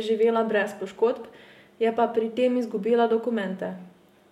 preživela brez poškodb, je pa pri tem izgubila dokumente.